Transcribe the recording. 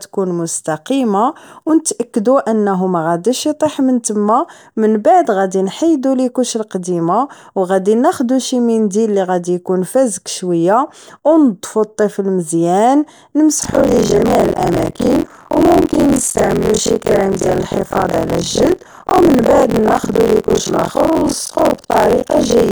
مستقيمة و نتأكدو انه ماغاديش يطيح من تما من بعد غنحيدو الليكوش القديمة وغانخدو شي منديل اللي غادي يكون فازك شوية و نضفو الطفل مزيان و نمسحو ليه جميع الاماكن و ممكن نستعملو شي كريم ديال الجلد و من بعد ناخدو ليكوش لاخور نلصقوه بطريقة